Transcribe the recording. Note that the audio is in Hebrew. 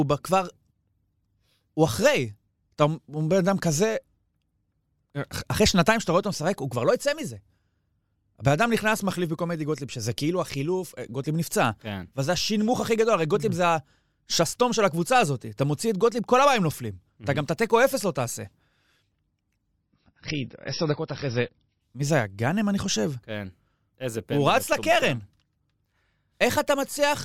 כבר... הוא אחרי. הוא בן אדם כזה... אחרי שנתיים שאתה רואה אותו משחק, הוא כבר לא יצא מזה. הבן אדם נכנס, מחליף במקום אדי גוטליב, שזה כאילו החילוף, אה, גוטליב נפצע. כן. וזה השינמוך הכי גדול, הרי גוטליב mm-hmm. זה השסתום של הקבוצה הזאת. אתה מוציא את גוטליב, כל הבאים נופלים. אתה mm-hmm. גם את התיקו אפס לא תעשה. אחי, עשר דקות אחרי זה, מי זה היה? גאנם, אני חושב? כן. איזה פנדל. הוא רץ לקרן. איך אתה מצליח?